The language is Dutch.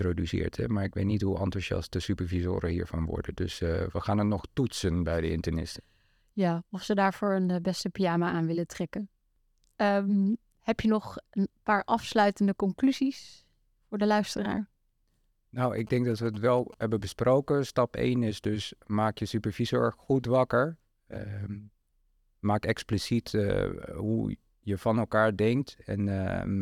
geïntroduceerd. Hè? Maar ik weet niet hoe enthousiast de supervisoren hiervan worden. Dus eh, we gaan het nog toetsen bij de internisten. Ja, of ze daarvoor een eh, beste pyjama aan willen trekken. Ehm, heb je nog een paar afsluitende conclusies voor de luisteraar? Nou, ik denk dat we het wel hebben besproken. Stap 1 is dus maak je supervisor goed wakker. Ehm, maak expliciet uh, hoe je van elkaar denkt en ehm,